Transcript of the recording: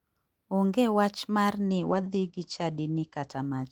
Onge wach mar ni wadhi gi chadi ni kata macha.